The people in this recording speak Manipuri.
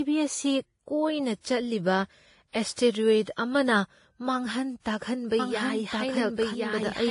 ꯑꯁꯤ ꯀꯣꯏꯅ ꯆꯠꯂꯤꯕ ꯑꯦꯁꯇꯦꯔꯣꯏꯗ ꯑꯃꯅ ꯃꯥꯡꯍꯟ ꯇꯥꯛꯍꯟꯕ ꯌꯥꯏ ꯍꯥꯏꯅ ꯈꯟꯕꯗ ꯑꯩ